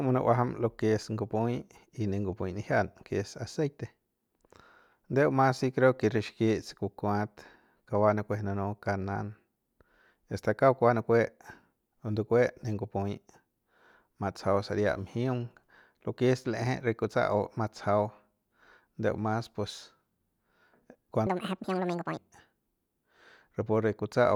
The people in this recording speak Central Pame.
munu'uajam lo ke es ngup'uy y ne ngup'uy nijian ke es aceite ndeu mas si creo ke re xikit se kukuat kauk va nuku'ejenunu kanan asta kauk va nukue ndukue re ngup'uy matsajau saria mjiung lo ke es leje re kutsa'u matsajau ndeu mas pues kuando bumejep mjiung lumei ngup'uy rapu re kutsa'au